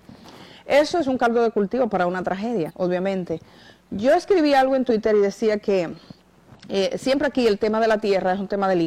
Eso es un caldo de cultivo para una tragedia, obviamente. Yo escribí algo en Twitter y decía que eh, siempre aquí el tema de la tierra es un tema